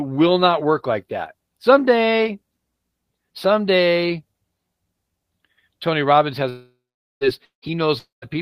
will not work like that. Someday, someday, Tony Robbins has says he knows of